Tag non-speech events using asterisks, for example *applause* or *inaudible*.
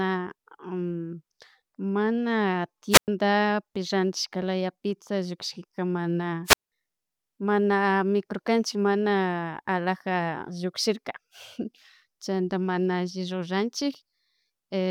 *hesitation* mana tiendapish randishkalaya piza llukshishka mana mana mikurkanchik mana alaja llukshirka *laughs* chanta mana alli ruranchik *hesitation*